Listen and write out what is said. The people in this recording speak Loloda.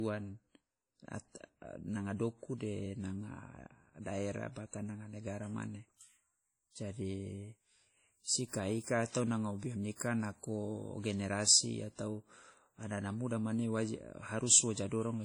ata- nanga doku de nanga daerah bahkan nanga negara mane. Jadi si ika- ika atau nanga bionika nako generasi atau ana- ana muda mane waji harus wa jo dorong